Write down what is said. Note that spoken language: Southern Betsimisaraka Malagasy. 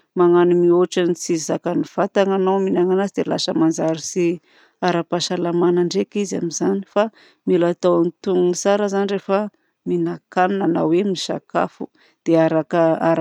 magnano mihoatra ny tsy zaka ny vatagna dia lasa manjary tsy ara-pahasalamana ndraiky izy amin'izany. Fa mila atao antonony tsara rehefa mihinan-kanina na hoe misakafo dia araka